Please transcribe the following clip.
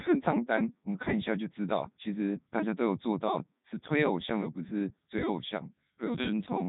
账单，我们看一下就知道，其实大家都有做到是推偶像，而不是追偶像，都有遵从